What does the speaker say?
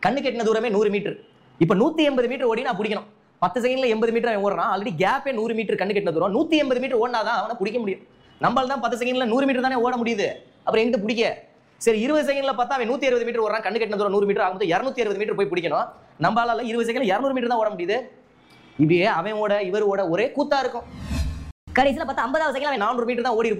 கண்ணு கெட்டின தூரமே நூறு மீட்டர் இப்போ நூற்றி எண்பது மீட்டர் ஓடி நான் பிடிக்கணும் பத்து செகண்டில் எண்பது மீட்டர் அவன் ஓடுறான் ஆல்ரெடி கேப்பே நூறு மீட்டர் கண்ணு கெட்டின தூரம் நூற்றி எண்பது மீட்டர் ஓடினா தான் அவனை பிடிக்க முடியும் நம்மளால் தான் பத்து செகண்டில் நூறு மீட்டர் தானே ஓட முடியுது அப்புறம் எங்கே பிடிக்க சரி இருபது செகண்ட்ல பார்த்தா அவன் நூற்றி மீட்டர் ஓடுறான் கண்ணு கட்டின தூரம் நூறு மீட்டர் ஆகும்போது இரநூத்தி அறுபது மீட்டர் போய் பிடிக்கணும் நம்மளால இருபது செகண்டில் இரநூறு மீட்டர் தான் ஓட முடியுது இப்படியே அவன் ஓட இவர் ஓட ஒரே கூத்தா இருக்கும் கடைசியில் பார்த்தா ஐம்பதாவது செகண்ட் அவன் நானூறு மீட்டர் தான் ஓடி